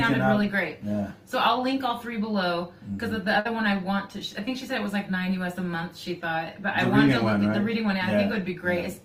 sounded up. really great. Yeah. So I'll link all three below because mm-hmm. the other one I want to I think she said it was like 9 US a month she thought, but the I wanted to look one, at right? the reading one and yeah. I think it would be great